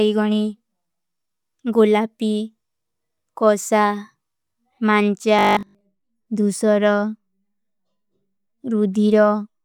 ବାଈଗଣୀ, ଗୋଲାପୀ, କୋସା, ମାଂଚା, ଦୂସର, ରୂଧୀର,